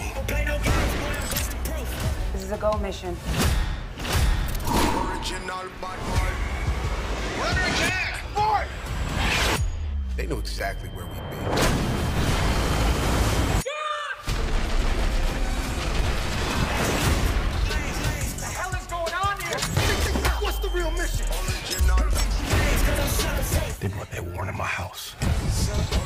me. This is a go mission. Original They know exactly where we'd be.